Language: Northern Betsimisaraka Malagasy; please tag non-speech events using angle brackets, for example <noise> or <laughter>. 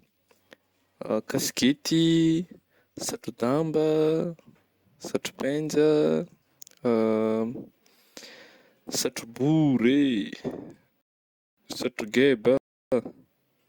<hesitation> kasikety, satro damba, satro-penja, <hesitation> satro-bôry eh, satro-geba,